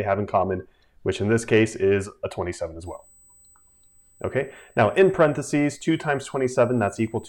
have in common, which in this case is a 27 as well. Okay, now in parentheses, 2 times 27, that's equal